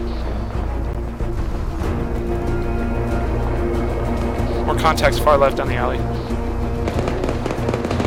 More contacts far left down the alley.